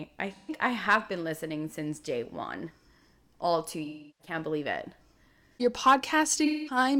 I think I have been listening since day one, all two can't believe it. Your podcasting time